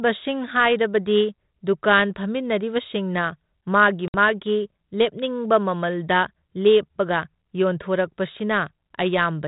ꯍꯥꯏꯔꯕꯗꯤ ꯗꯨꯀꯥꯟ ꯐꯝꯃꯤꯟꯅꯔꯤꯕꯁꯤꯡꯅ ꯃꯥꯒꯤ ꯃꯥꯒꯤ ꯂꯦꯞꯅꯤꯡꯕ ꯃꯃꯜꯗ ꯂꯦꯞꯄꯒ ꯌꯣꯟꯊꯣꯔꯛꯄꯁꯤꯅ ꯑꯌꯥꯝꯕꯅꯤ꯫